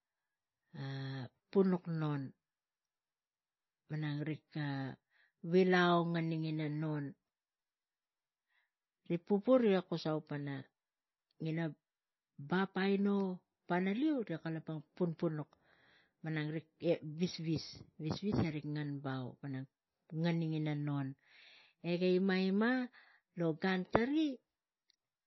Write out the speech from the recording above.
punuk non palang rik vila ong gani na non. Ri pupu riga kusau pana ina papa aino pana su rik kalapang malang rik e visvis, visvis e rik ngen bau malang ngeni ina non. E ga me ima, ima lo gan tari